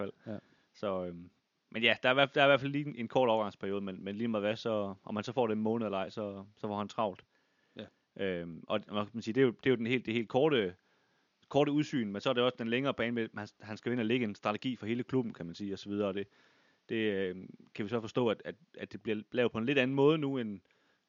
fald. Ja. Så øhm, men ja, der er, der er i hvert fald lige en, kort overgangsperiode, men, men lige med hvad, så, om man så får det en måned eller ej, så, så var han travlt. Ja. Øhm, og man kan sige, det er jo, det er jo den helt, det helt korte, korte udsyn, men så er det også den længere bane med, han, han skal ind og lægge en strategi for hele klubben, kan man sige, og så videre. Og det, det øh, kan vi så forstå, at, at, at det bliver lavet på en lidt anden måde nu, end,